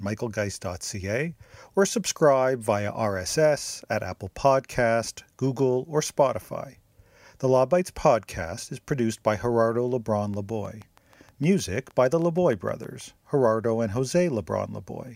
michaelgeist.ca or subscribe via RSS at Apple Podcast, Google, or Spotify. The Law Bytes podcast is produced by Gerardo Lebrón Laboy. Music by the Laboy brothers, Gerardo and Jose Lebrón Laboy.